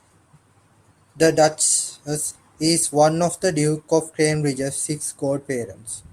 The Duchess is one of the Duke of Cambridge's six godparents.